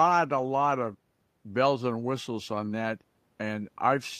lot, a lot of bells and whistles on that. And I've